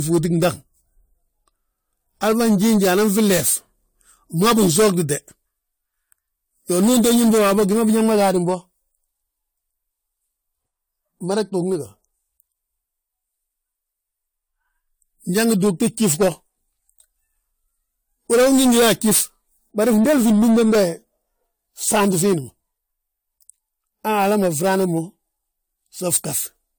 ginfooti gindaŋ, hali ma njiinje anan fi leef, wi ma binsoogdite. Iyoo, ndu unto ñín mo waabo gi ma biñaŋ ma gaadin bo, mmada gtuugni ga? Njan gituugti gjif go, húri yaa ungi ge a fjif, bari fndéli fi nnúm bembe, fnsaanti fiindi ma. Han hala ma frana mo, san fgaŧ,